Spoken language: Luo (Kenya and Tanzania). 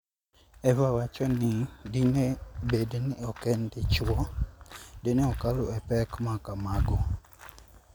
Eva wacho ni dine bed ni ok en dichwo, dine okalo e pek ma kamago.